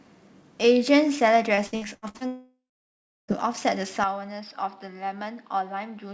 Asian salad dressings often to offset the sourness of the lemon or lime juice found